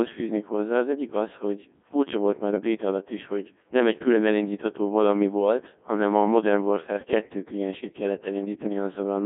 fűznék hozzá. Az egyik az, hogy furcsa volt már a béta alatt is, hogy nem egy külön elindítható valami volt, hanem a Modern Warfare 2 kliensét kellett elindítani azzal a